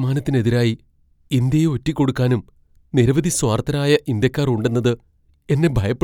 എതിരായി ഇന്ത്യയെ ഒറ്റിക്കൊടുക്കാനും നിരവധി സ്വാർത്ഥരായ ഇന്ത്യക്കാർ ഉണ്ടെന്നത് എന്നെ